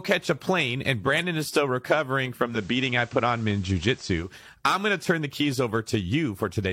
catch a plane and Brandon is still recovering from the beating I put on him in jujitsu, I'm going to turn the keys over to you for today's